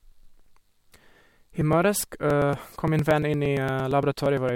I morges k kom min venn inn i laboratoriet hvor